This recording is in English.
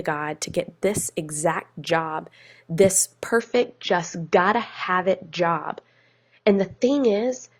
God to get this exact job, this perfect, just gotta have it job. And the thing is,